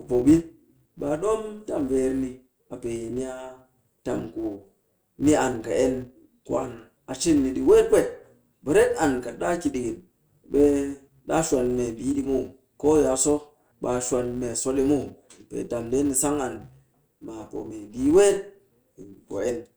poo ɓit. Ɓe a ɗom tam veer ni, a pee ni a tam ku ni an kɨ en. Kwaan, a cin ɗi weet pwet. Ɓe ret an kat ɗaa ki ɗikin, ɓe ɗaa shwan membii ɗi muw, koo yi a so, ɓe a shwan mee so ɗi muw. Pee tam ndeeni sang an, maa poo membii weet yi poo en.